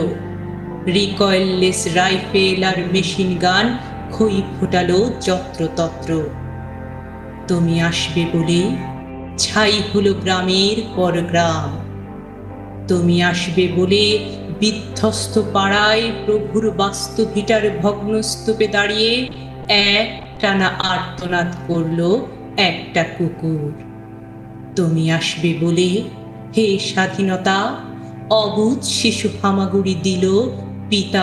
recoilless rifle আর machine gun খই ফোটালো যত্রতত্র তুমি আসবে বলে ছাই হলো গ্রামের পর গ্রাম তুমি আসবে বলে বিধ্বস্ত পাড়ায় প্রভুর বাস্তুভিটার ভগ্নস্তূপে দাঁড়িয়ে এক টানা আর্তনাদ করল একটা কুকুর তুমি আসবে বলে হে স্বাধীনতা অবুধ শিশু হামাগুড়ি দিল পিতা